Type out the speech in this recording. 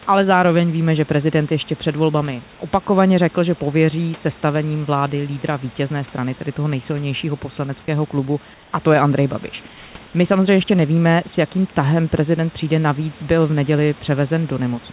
ale zároveň víme, že prezident ještě před volbami opakovaně řekl, že pověří sestavením vlády lídra vítězné strany, tedy toho nejsilnějšího poslaneckého klubu, a to je Andrej Babiš. My samozřejmě ještě nevíme, s jakým tahem prezident přijde navíc, byl v neděli převezen do nemocnice.